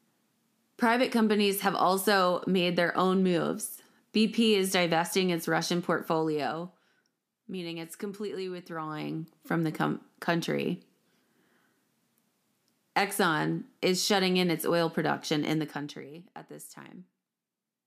Private companies have also made their own moves. BP is divesting its Russian portfolio, meaning it's completely withdrawing from the com- country. Exxon is shutting in its oil production in the country at this time.